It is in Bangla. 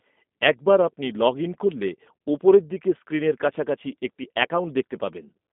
একবার আপনি লগ ইন করলে, উপর দিকের স্ক্রিনের কাছাকাছি একটি অ্যাকাউন্ট দেখতে পাবেন।